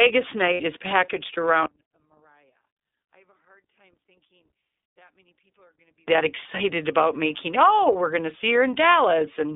Vegas night is packaged around uh, Mariah. I have a hard time thinking that many people are going to be that excited about making, oh, we're going to see her in Dallas and